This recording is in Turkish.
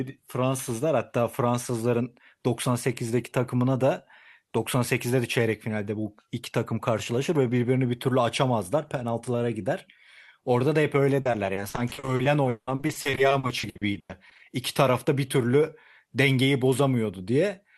bir Fransızlar hatta Fransızların 98'deki takımına da 98'de de çeyrek finalde bu iki takım karşılaşır ve birbirini bir türlü açamazlar. Penaltılara gider. Orada da hep öyle derler yani sanki öğlen oynanan bir Serie A maçı gibiydi. İki tarafta bir türlü dengeyi bozamıyordu diye.